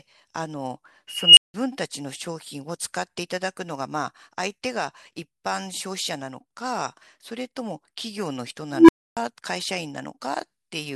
あの、分たちの商品を使っていただくのが、まあ、相手が一般消費者なのか、それとも企業の人なか、会社員なのかってい